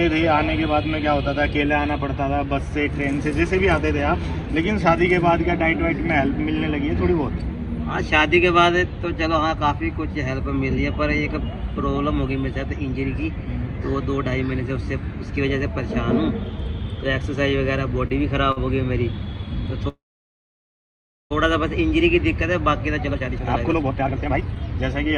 थे आने के बाद में क्या होता था अकेले आना पड़ता था बस से ट्रेन से जैसे भी आते थे आप लेकिन शादी के बाद क्या डाइट वाइट में हेल्प मिलने लगी है थोड़ी बहुत हाँ शादी के बाद तो चलो हाँ काफ़ी कुछ हेल्प मिली है पर एक प्रॉब्लम हो गई मेरे साथ इंजरी की तो वो दो ढाई महीने से उससे उसकी वजह से परेशान हूँ तो एक्सरसाइज वगैरह बॉडी भी ख़राब हो गई मेरी तो थोड़ा सा बस इंजरी की दिक्कत है बाकी तो चलो शायद तो आपको लोग बहुत प्यार करते हैं भाई जैसा कि